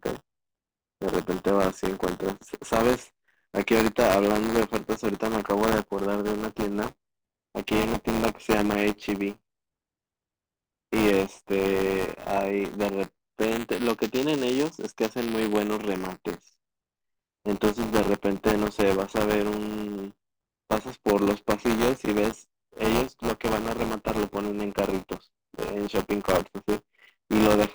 de repente vas y encuentras, ¿sabes? Aquí ahorita, hablando de ofertas, ahorita me acabo de acordar de una tienda Aquí hay una tienda que se llama H-E-B y este, hay de repente, lo que tienen ellos es que hacen muy buenos remates. Entonces de repente, no sé, vas a ver un, pasas por los pasillos y ves, ellos lo que van a rematar lo ponen en carritos, en shopping carts, así, y lo dejan